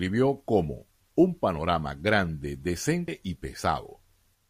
describió como "un panorama grande, decente y pesado".